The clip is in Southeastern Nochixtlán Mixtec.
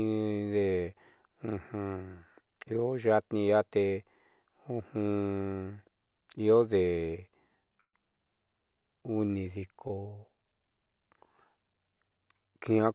inde io yaatnii i'iate i'iode uni diko jiaá